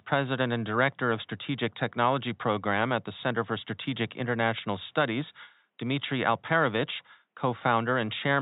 President and Director of Strategic Technology Program at the Center for Strategic International Studies, Dmitri Alperovitch, co founder and chairman